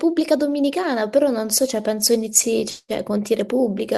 Repubblica Dominicana, però non so, cioè, penso inizi, cioè, conti Repubblica.